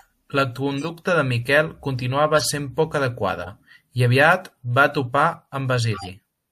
La conducta de Miquel continuava sent poc adequada i aviat va topar amb Basili.